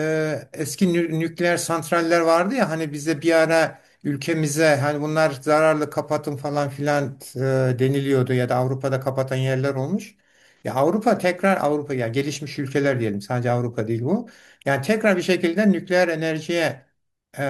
E, eski nü- nükleer santraller vardı ya hani bize bir ara ülkemize hani bunlar zararlı kapatın falan filan e, deniliyordu ya da Avrupa'da kapatan yerler olmuş. Ya Avrupa tekrar Avrupa yani gelişmiş ülkeler diyelim sadece Avrupa değil bu. Yani tekrar bir şekilde nükleer enerjiye e,